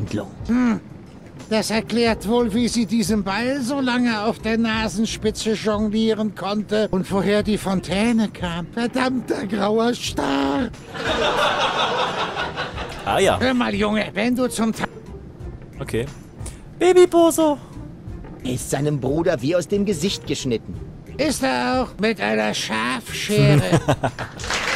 Hm. Das erklärt wohl, wie sie diesen Ball so lange auf der Nasenspitze jonglieren konnte und woher die Fontäne kam. Verdammter grauer Star! Ah ja. Hör mal, Junge, wenn du zum... Ta okay. Baby Boso. Ist seinem Bruder wie aus dem Gesicht geschnitten. Ist er auch mit einer Schafschere.